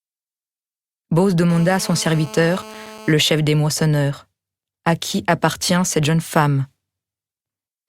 Bose demanda à son serviteur, le chef des moissonneurs, À qui appartient cette jeune femme